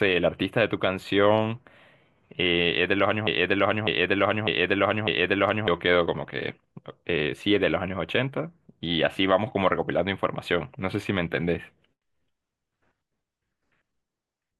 sé, el artista de tu canción eh, es de los años yo quedo como que, eh, sí, es de los años ochenta Y así vamos como recopilando información. No sé si me entendés.